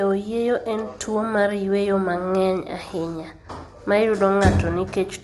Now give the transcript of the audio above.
oyieyo en tuwo mar yueyo ma ng'eny ahinya, ma yudo ng'ato nikech